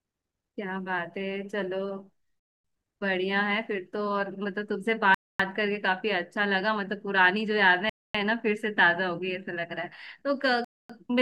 क्या बात है चलो बढ़िया है फिर तो और मतलब तुमसे बात करके काफी अच्छा लगा मतलब पुरानी जो यादें हैं ना फिर से ताजा हो गई ऐसा लग रहा है तो क,